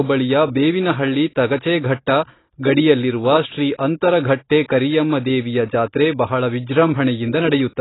ಹೋಬಳಿಯ ಬೇವಿನಹಳ್ಳಿ ತಗಚೇಘಟ್ಟ ಗಡಿಯಲ್ಲಿರುವ ಶ್ರೀ ಅಂತರಘಟ್ಟೆ ಕರಿಯಮ್ಮ ದೇವಿಯ ಜಾತ್ರೆ ಬಹಳ ವಿಜೃಂಭಣೆ ಇಂದ ನಡೆಯುತ್ತದೆ